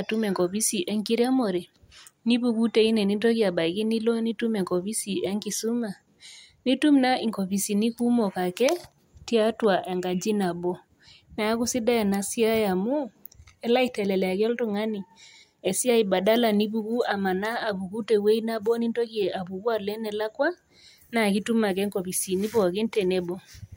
atum enkopisi enkiremore nipuku teine nintoki abaiki nilo nitum enkopisi enkisuma nitum naa inkopisini kumok ake tiatua enkaji nabo naku sidai ena siai amu elo aiteleliaki oltung'ani esiai badala` nipuku amanaa apuku tewoi nabo nintoki apuku alo enelakua naa kitum ake inkopisini pookin tebebo.